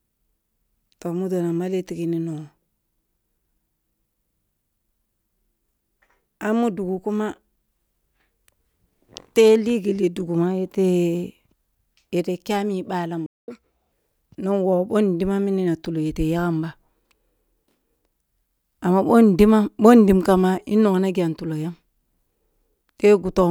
toh mudoni maleh tighi ni nongho a mu dugu kuma tebeh li gilli dugu ma yet eke a mi balam ba, na wogh boh ndi mam mini na tolo yete yagham ba. Amma boh ndimam boh ndimkamba in nongna gyam tulo yam tebeh gotogoh